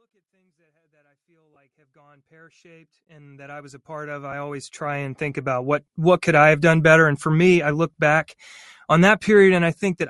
look at things that ha- that I feel like have gone pear shaped and that I was a part of, I always try and think about what what could I have done better. And for me, I look back on that period and I think that